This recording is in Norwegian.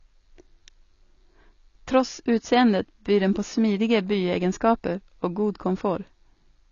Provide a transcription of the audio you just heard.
Tross utseendet byr den på smidige byegenskaper og god komfort.